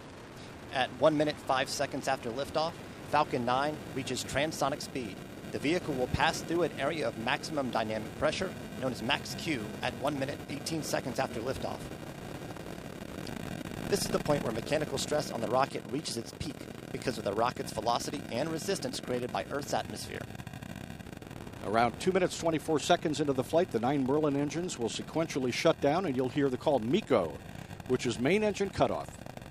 At 1 minute 5 seconds after liftoff, Falcon 9 reaches transonic speed. The vehicle will pass through an area of maximum dynamic pressure known as Max-Q, at 1 minute 18 seconds after liftoff. This is the point where mechanical stress on the rocket reaches its peak because of the rocket's velocity and resistance created by Earth's atmosphere. Around 2 minutes 24 seconds into the flight, the nine Merlin engines will sequentially shut down and you'll hear the call MECO, which is main engine cutoff.